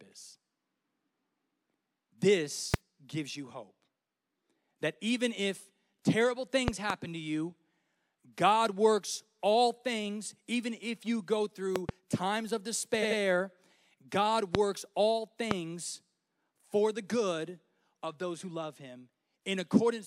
purpose. This gives you hope that even if terrible things happen to you, God works all things, even if you go through times of despair, God works all things for the good of those who love him in accordance